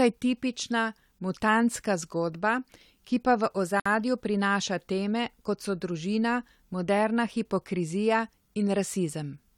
tipična mutantska zgodba, ki pa v ozadju prinaša teme, kot so družina, moderna hipokrizija in rasizem.